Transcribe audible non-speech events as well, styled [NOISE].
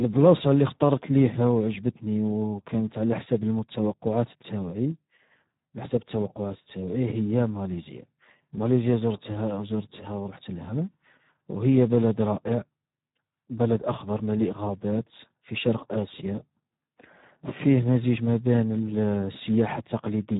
البلاصة اللي اخطرت ليها وعجبتني وكانت على حسب المتوقعات التواعي، على حسب المتوقعات التواعي، هي ماليزيا. ماليزيا زرتها [HESITATION] زرتها ورحتلها، وهي بلد رائع، بلد أخضر مليء غابات، في شرق آسيا، فيه مزيج ما بين [HESITATION] السياحة التقليدية